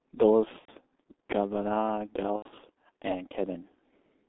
Dolce Gabbana Dells and Canon